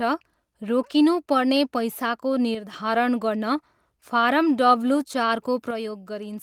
रोकिनुपर्ने पैसाको निर्धारण गर्न फारम डब्ल्यू चारको प्रयोग गरिन्छ।